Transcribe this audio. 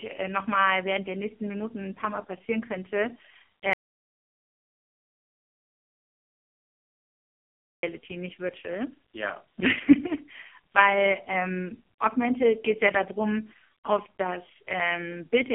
äh, nochmal während der nächsten Minuten ein paar Mal passieren könnte, äh, Reality, nicht Virtual. Ja. Weil ähm, Augmented geht es ja darum, auf das ähm, Bild